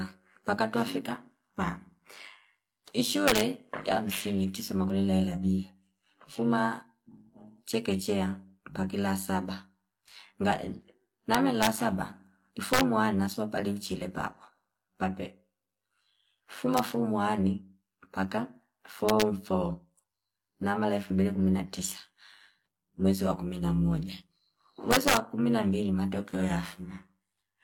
paka twafika mpani ishule ya msingi ichi soma kuli lailabi fuma chekechea paki la saba nga- ngame la saba ifomwa nasoma paliuchile paapwa pape fuma fumu wani paka foom foo namala elfu mbili kumi na tisa mwezi wa kumi na moja, mwezi wa kumi na mbili matokeo yafuma